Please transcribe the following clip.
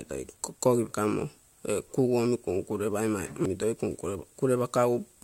toi kogipakamo kuugu mi kunkurepai, maime omi toi tatakai, toi kogipakamo kuugu